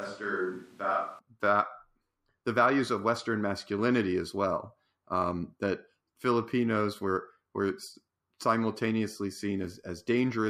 Western va- va- the values of Western masculinity as well. Um, that Filipinos were were simultaneously seen as, as dangerous